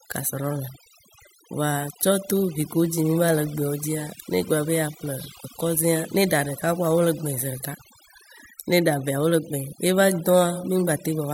casserole me, voa tsɔ to vi kewo dzim mì va le egbeawo dzia, ne gba be yeaƒle kɔzea, ne eɖa ɖeka kpoa, wo le gbĩ zeɖeka, ne eɖa vea, wole gbãe, ye va dɔ̃a, mìm gba tem gba